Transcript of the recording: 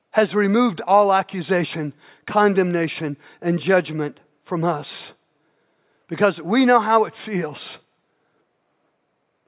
has removed all accusation, condemnation, and judgment from us? Because we know how it feels